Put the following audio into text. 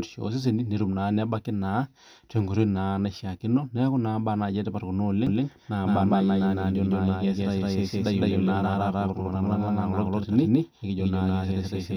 biotisho oseseni netum naa te nkoitoi naa naishaakino naaku naa imbaa etipata kuna oleng naa imbaa nai naa nikijoki naa kesidai esiai sidai naa taata to kulo tungana lang anaa kulo ilkitarini nikijo naake keasita esiai